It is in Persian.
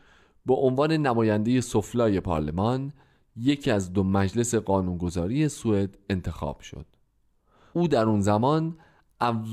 به عنوان نماینده سفلای پارلمان یکی از دو مجلس قانونگذاری سوئد انتخاب شد. او در اون زمان